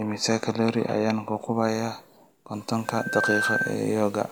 Immisa kaloori ayaan ku gubayaa kontonka daqiiqo ee yoga?